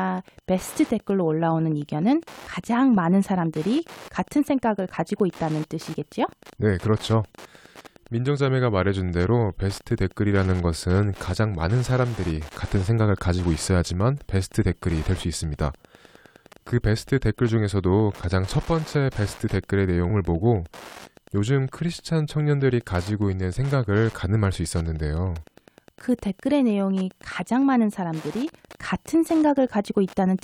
베스트 댓글로 올라오는 이견은 가장 많은 사람들이 같은 생각을 가지고 있다는 뜻이겠지 네, 그렇죠. 민정자매가 말해준 대로 베스트 댓글이라는 것은 가장 많은 사람들이 같은 생각을 가지고 있어야지만 베스트 댓글이 될 수 있습니다. 그 베스트 댓글 중에서도 가장 첫 번째 베스트 댓글의 내용을 보고 요즘 크리스찬 청년들이 가지고 있는 생각을 가늠할 수 있었는데요. 그 댓글의 내용이 가장 많은 사람들이 같은 생각을 가지고 있다는